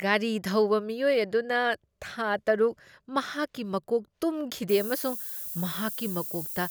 ꯒꯥꯔꯤ ꯊꯧꯕ ꯃꯤꯑꯣꯏ ꯑꯗꯨꯅ ꯊꯥ ꯇꯔꯨꯛ ꯃꯍꯥꯛꯀꯤ ꯃꯀꯣꯛ ꯇꯨꯝꯈꯤꯗꯦ ꯑꯃꯁꯨꯡ ꯃꯍꯥꯛꯀꯤ ꯃꯀꯣꯛꯇ